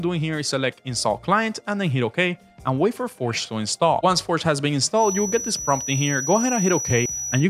do in here is select install client and then hit OK and wait for Forge to install. Once Forge has been installed, you'll get this prompt in here, go ahead and hit OK and you